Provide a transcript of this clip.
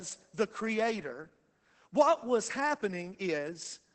the creator, what was happening is